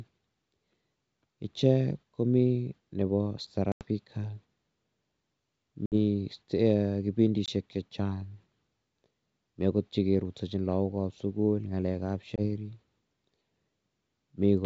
Ichek komi nepo staharabika. Mi kipindishek che chang'. Mi agot che kerutachin lagok ap sukul ng'alek ap shairi, mi